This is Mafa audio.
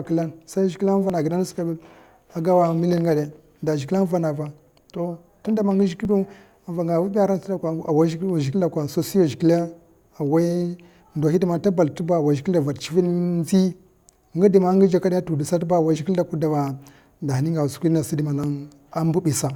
ta go̱ a milli ningade to tinda man nga zhebin in vanga wudiyara waid ndohi ta basidtaba wai zhikle darat tsivid in mitsi ngindi man nga jakkada satta wai zhikle da putdawa tunaninga skwi mdi mana mbabisa